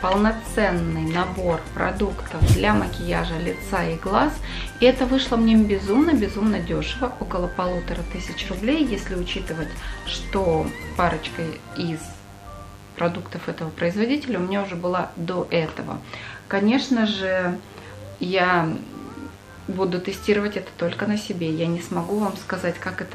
полноценный набор продуктов для макияжа лица и глаз. И это вышло мне безумно-безумно дешево, около полутора тысяч рублей, если учитывать, что парочкой из продуктов этого производителя у меня уже была до этого. Конечно же, я буду тестировать это только на себе. Я не смогу вам сказать, как это